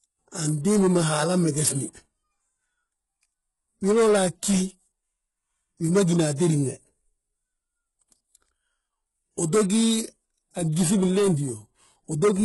antimbi ma Haala megesni, wilolaa ggí wima gína atédin we, uto gí a gyíŧi binléeti yo, uto gí